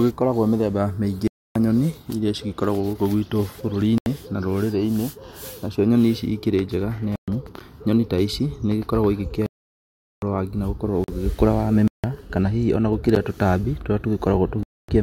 gũgĩkoragwo mĩthemba mĩingĩ nyoni iria cigĩkoragwo gũkũ gwitũ bũrũri-inĩ na rũrĩrĩ-inĩ. Nacio nyoni ici cikĩrĩ njega nĩ amũ, nyoni ta ici nĩ igĩkoragwo igĩkĩagĩria ũhoro wa nginya gũkorwo ũgĩgĩkũra wa mĩmera kana hihi ona gũkĩrĩa tũtambi tũrĩa tũgĩkoragwo tũgĩthũkia